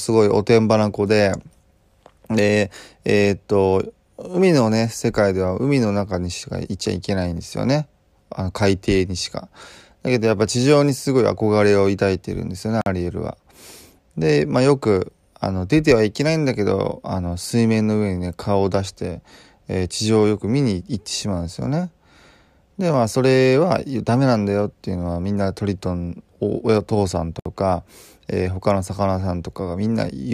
すごいおてんばな子で。で、えー、っと、海のね、世界では海の中にしか行っちゃいけないんですよね。あの海底にしか。だけどやっぱ地上にすごい憧れを抱いてるんですよね、アリエルは。で、まあ、よく、あの、出てはいけないんだけど、あの、水面の上にね、顔を出して、えー、地上をよく見に行ってしまうんですよね。で、まあ、それはダメなんだよっていうのはみんなトリトン、おお父さんとか、えー、他の魚さんとかがみんな言